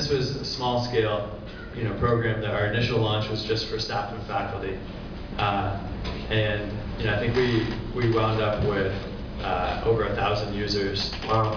this was a small scale you know program that our initial launch was just for staff and faculty uh, and you know I think we we wound up with uh, over a thousand users wow.